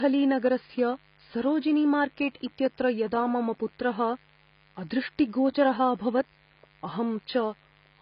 देहलीनगरस्य सरोजिनीमार्केट् इत्यत्र यदा मम पुत्रः अदृष्टिगोचरः अभवत्, अहं च